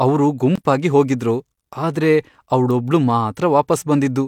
ಅವ್ರು ಗುಂಪಾಗಿ ಹೋಗಿದ್ರು, ಆದ್ರೆ ಅವ್ಳೊಬ್ಳು ಮಾತ್ರ ವಾಪಸ್ ಬಂದಿದ್ದು.